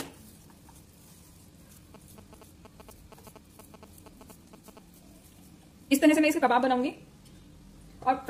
इस तरह से मैं इसे कबाब बनाऊंगी और